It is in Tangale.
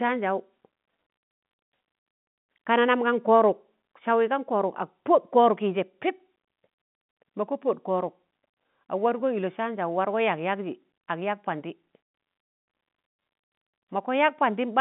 saanjaụ kana nan nam gan kọọrọk, sawị gan kọọrọk ag pọd kọọrọgị sẹ pịp mọ kọ pọ'kọọrọk, ag wargọ ịlọ saanjaụ yag yagjị ag yag pandị mọ kọ yag pandịm